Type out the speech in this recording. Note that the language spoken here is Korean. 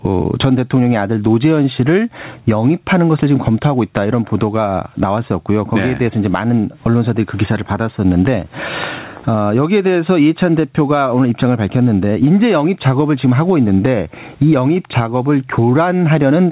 어, 전 대통령의 아들 노재현 씨를 영입하는 것을 지금 검토하고 있다 이런 보도가 나왔었고요. 거기에 네. 대해서 이제 많은 언론사들이 그 기사를 받았었는데 어, 여기에 대해서 이해찬 대표가 오늘 입장을 밝혔는데 인재 영입 작업을 지금 하고 있는데 이 영입 작업을 교란하려는